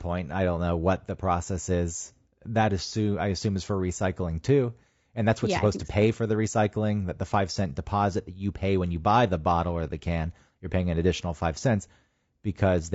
point, I don't know what the process is. That is, I assume is for recycling too, and that's what's yeah, supposed to pay so. for the recycling. That the five cent deposit that you pay when you buy the bottle or the can, you're paying an additional five cents because